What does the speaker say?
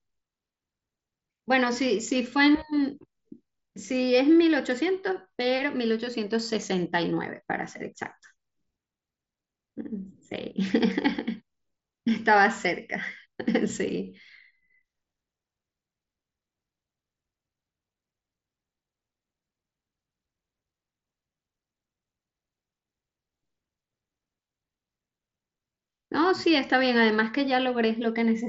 Bueno, sí, sí fue en, sí es 1800, pero 1869 para ser exacto. Sí, estaba cerca. Sí. No, sí, está bien. Además que ya logré lo que